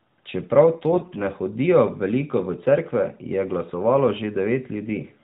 Čeprav tod ne hodijo veliko v cerkve, je glasovalo že devet ljudi.